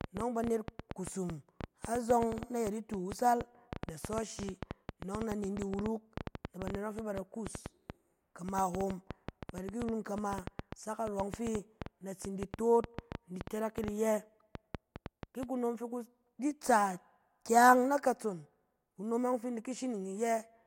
nɔng banet kusum, azɔng aƴɛt itu wusal da sɔ shi, nɔng na ne di wuruk, na banet ɔng fɛ da kuus kama hom, ba ki run kama sak narɔ fi na tsin di to yit, in di tɛrɛk it iyɛ. Ki kunom fi ku di tsɛ- yit kyang na katsong, kunom ɔng fi in di ki shining iyɛ.